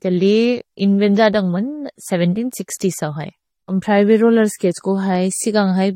बसिचल्ल्य् इन्वेन्जदन्ग् मन् हज़ार सात सौ साठ सव् है। अन्ग् प्रिवते रोल्लेर् स्कतेस् को है, सिगन्ग् है